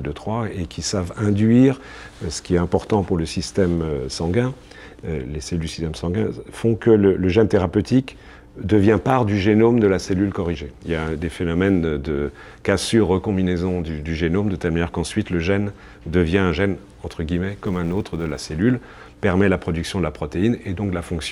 de Troie, et qui savent induire euh, ce qui est important pour le système sanguin, les cellules du système sanguin, font que le gène thérapeutique devient part du génome de la cellule corrigée. Il y a des phénomènes de, cassure, recombinaison du, génome, de telle manière qu'ensuite le gène devient un gène, entre guillemets, comme un autre de la cellule, permet la production de la protéine et donc la fonction